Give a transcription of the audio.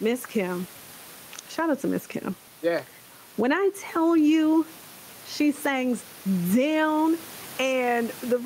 Miss Kim. Shout out to Miss Kim. Yeah. When I tell you, she sings down and the